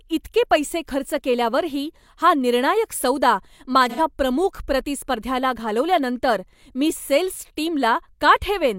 इतके पैसे खर्च केल्यावरही हा निर्णायक सौदा माझ्या प्रमुख प्रतिस्पर्ध्याला घालवल्यानंतर मी सेल्स टीमला का ठेवेन?